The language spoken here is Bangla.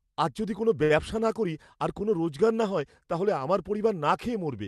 আজ যদি কোনও ব্যবসা না করি আর কোনও রোজগার না হয় তাহলে আমার পরিবার না খেয়ে মরবে।